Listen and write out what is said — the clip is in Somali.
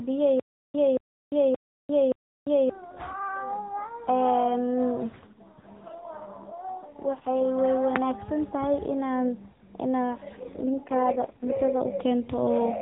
biyo ,wey wanagsan tahay inaa ninkaga cuntada u kento